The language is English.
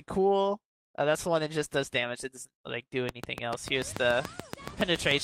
cool. Uh, that's the one that just does damage. It doesn't like do anything else. Here's the penetration.